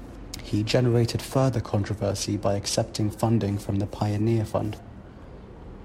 He generated further controversy by accepting funding from the Pioneer Fund.